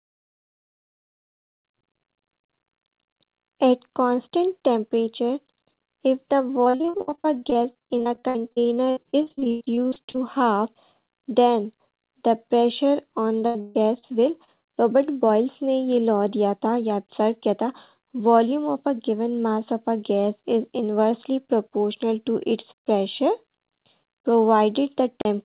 At constant temperature, if the volume of a gas in a container is reduced to half, then the pressure on the gas will Robert Boyle's ने ये law दिया था या observe किया था volume of a given mass of a gas is inversely proportional to its pressure provided the